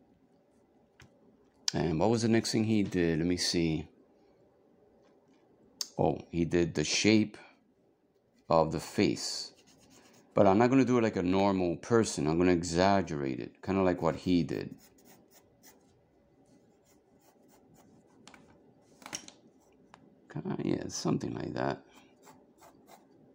And what was the next thing he did? Let me see. Oh, he did the shape of the face. But I'm not going to do it like a normal person. I'm going to exaggerate it, kind of like what he did. yeah, something like that.